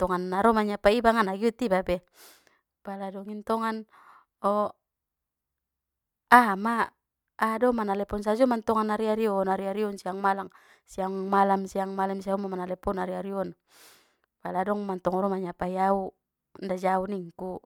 ntongan na ro manyapai iba ngana giot ibabe pala dungi ntongan o, aha ma aha do manalepon sajo mantongan ari-ari on ari-ari on siang malang siang malam siang malam sajo manelepon ari-ari on pala dong mantong ro manyapai au inda jau ningku.